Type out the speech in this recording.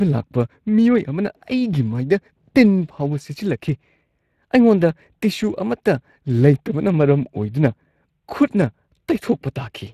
ꯂꯥꯛꯄ ꯃꯤꯑꯣꯏ ꯑꯃꯅ ꯑꯩꯒꯤ ꯃꯥꯏꯗ ꯇꯤꯟ ꯐꯥꯎꯕ ꯁꯤꯠꯆꯤꯜꯂꯛꯈꯤ꯫ ꯑꯩꯉꯣꯟꯗ ꯇꯤꯁꯨ ꯑꯃꯠꯇ ꯂꯩꯇꯕꯅ ꯃꯔꯝ ꯑꯣꯏꯗꯨꯅ ꯈꯨꯠꯅ ꯇꯩꯊꯣꯛꯄ ꯇꯥꯈꯤ꯫